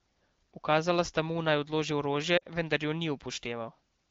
Ukazala sta mu, naj odloži orožje, vendar ju ni upošteval.